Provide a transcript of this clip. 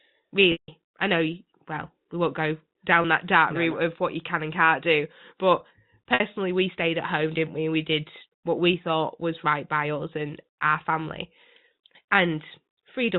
really, I know. well, we won't go down that dark no, route no. of what you can and can't do. But personally, we stayed at home, didn't we? We did what we thought was right by us and our family. And freed